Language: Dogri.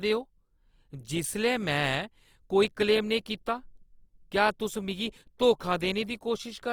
दे ओ जिसलै में कोई क्लेम नेईं कीता ? क्या तुस मिगी धोखा देने दी कोशश